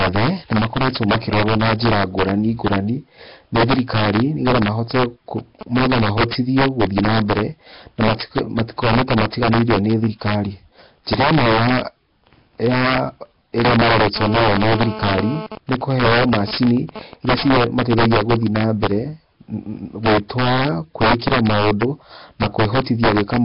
mawathe nĩmakoretwe makĩrorwa na njira ngũrani ngũrani nĩ thirikari, nĩgetha mahotithie gũthii na mbere na matikone ta matiganĩirio nĩ thirikari, njĩra ĩmwe ya ĩrĩa maroretwe nayo nĩ thirikari nĩ kũheo macini, irĩa imateithagia gũthii nambere, gwĩtwara ,gwĩĩkira maũndũ na kwĩhotithia gwika